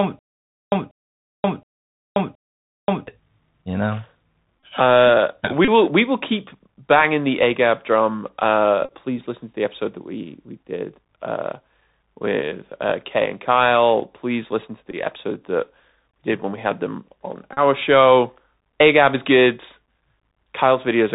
it you know. Uh, we will we will keep banging the agab drum. Uh, please listen to the episode that we we did uh, with uh, Kay and Kyle. Please listen to the episode that we did when we had them on our show. Agab is good. Kyle's videos are